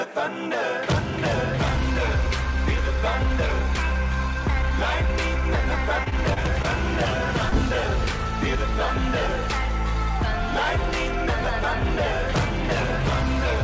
the thunder, thunder, thunder, feel the thunder.